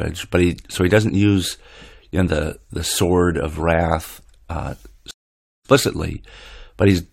but he so he doesn't use you know, the the sword of wrath uh, explicitly, but he's